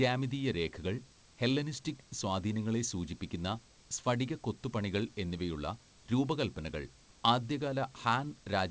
ജ്യാമിതീയ രേഖകൾ ഹെല്ലനിസ്റ്റിക് സ്വാധീനങ്ങളെ സൂചിപ്പിക്കുന്ന സ്ഫടിക കൊത്തുപണികൾ എന്നിവയുള്ള രൂപകൽപ്പനകൾ ആദ്യകാല ഹാൻ